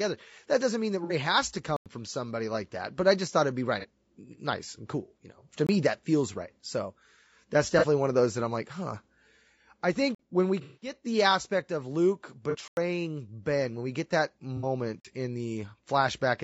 together. That doesn't mean that Rey has to come from somebody like that, but I just thought it'd be right, nice and cool. You know, to me, that feels right. So that's definitely one of those that I'm like, huh. I think when we get the aspect of Luke betraying Ben, when we get that moment in the flashback